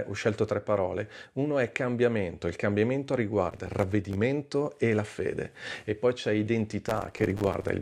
ho scelto tre parole? Uno è cambiamento, il cambiamento riguarda il ravvedimento e la fede. E poi c'è identità che riguarda il